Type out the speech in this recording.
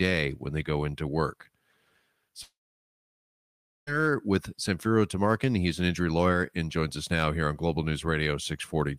day when they go into work. Sivan partner with Samfiru Tumarkin. He's an injury lawyer and joins us now here on Global News Radio 640